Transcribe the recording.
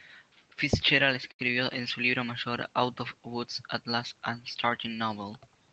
Fitzgerald escribió en su libro mayor, "Out of woods at last and starting novel.